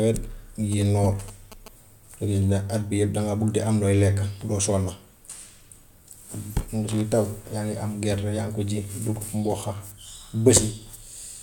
nawet, yii noor, léegi nag at bi yëpp danga bugg di am looy lekk loo soxla. Moom suy taw yaa ngi am gerte yaa ngi ko ji dugub, mboqa, basi,